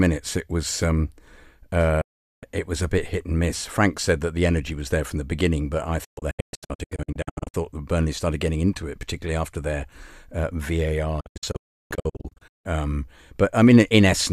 minutes it was um, uh, it was a bit hit and miss. Frank said that the energy was there from the beginning, but I thought the head started going down. I thought Burnley started getting into it, particularly after their uh, VAR disallowed goal. Um, but I mean, in